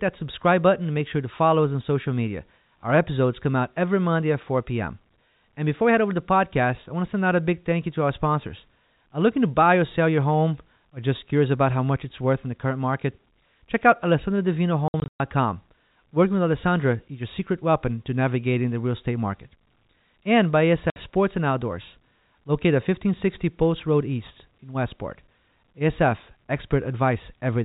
that subscribe button and make sure to follow us on social media. Our episodes come out every Monday at 4 p.m. And before we head over to the podcast, I want to send out a big thank you to our sponsors. Are looking to buy or sell your home or just curious about how much it's worth in the current market? Check out alessandrodivinohomes.com. Working with Alessandra is your secret weapon to navigating the real estate market. And by SF Sports and Outdoors located at 1560 Post Road East in Westport. ASF, expert advice every